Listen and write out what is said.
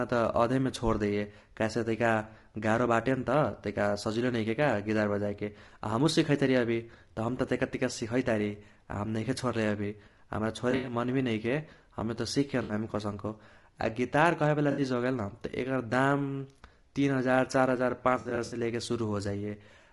त आधामे छोडदैये काहेसे तैका गारो बाटे न त तैका सजिलो नैखेका गितार बजाएके। आ हमु सीखैतारी अभी त हम त तैका तैका सीखैतारी। हम नैखे छोडले अभी। हम्रा छोडेके मन भी नैखे। हमे त सीखके रहेम कैसनको। आ गितार कहैवाला चीज होगेल न त एकर दाम तीन हजार, चार हजार, पाँच हजारसे लैके सुरु होजैये।